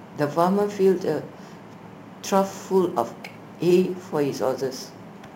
the farmer filled A trough full of hay for his horses